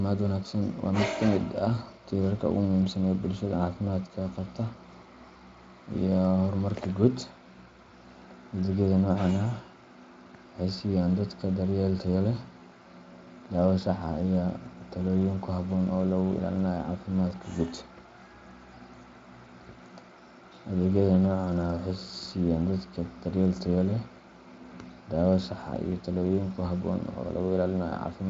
wanaagsan waa mid ka mid ah tiirarka ugu muhiimsan ee bulshada caafimaadka qabta iyo horumarka guud. Adeegyada noocan ah waxay siiyaan dadka daryeel tayo leh, daawo sax ah, iyo talooyin ku habboon oo lagu ilaalinayo caafimaadka guud.